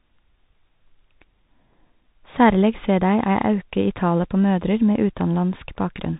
Særleg ser dei ei auke i talet på mødrer med utanlandsk bakgrunn.